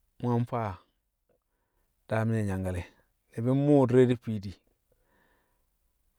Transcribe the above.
mu̱ yang faa daam nẹ nyankalẹ. Ni̱bi̱ mmu̱u̱ di̱re di̱r fiidim